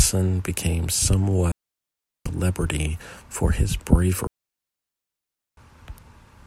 Clawson became somewhat celebrity for his bravery